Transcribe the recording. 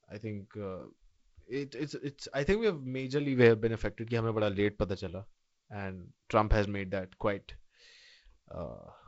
I think uh, it, it's, it's, I think we have majorly we have been affected कि हमें बड़ा late पता चला and Trump has made that quite, uh,